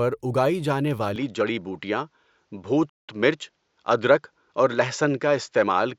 پر اگائی جانے والی جڑی بوٹیاں، بھوت مرچ، ادرک اور لہسن کا استعمال